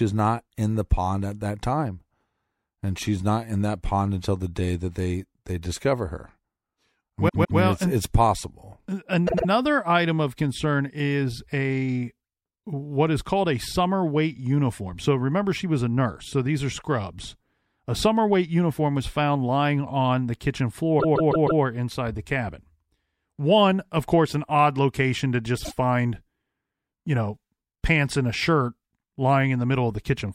she's not in the pond at that time. And she's not in that pond until the day that they, they discover her. I well, mean, it's, it's possible. Another item of concern is a what is called a summer weight uniform. So remember, she was a nurse, so these are scrubs. A summer weight uniform was found lying on the kitchen floor inside the cabin. One, of course, an odd location to just find, you know, pants and a shirt lying in the middle of the kitchen